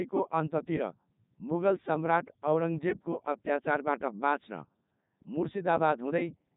अन्ततिर मुगल सम्राट औरङ्गजेबको अत्याचारबाट बाँच्न मुर्सिदाबाद हुँदै